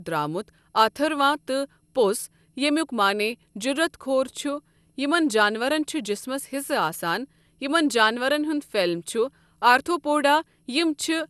دارومت آرتھرواں تہِ پوس یمُک معنی جورت کھور چھُ یمن جانوَرَن چھُ جسمس ہسہٕ آسان یمن جانورن ہُنٛد فیلم چھُ آرتھوپوڈا یم چھ